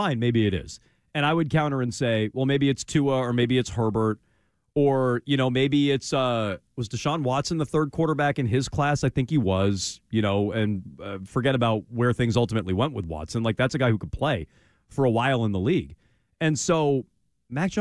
fine, maybe it is. And I would counter and say, well maybe it's Tua or maybe it's Herbert or you know maybe it's uh was Deshaun Watson the third quarterback in his class? I think he was. You know, and uh, forget about where things ultimately went with Watson. Like that's a guy who could play for a while in the league, and so Mac